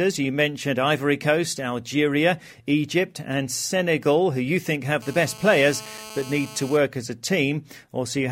You mentioned Ivory Coast, Algeria, Egypt, and Senegal, who you think have the best players but need to work as a team. Also, you